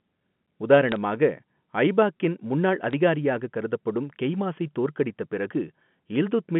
உதாரணமாக, ஐபாக்கின் முன்னாள் அதிகாரியாக கருதப்படும் கெய்மாசைத் தோற்கடித்த பிறகு இல்துத்மிஷ்